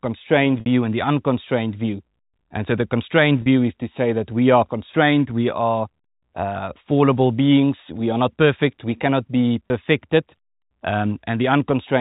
constrained view and the unconstrained view. And so the constrained view is to say that we are constrained, we are uh, fallable beings, we are not perfect, we cannot be perfected. Um, and the unconstrained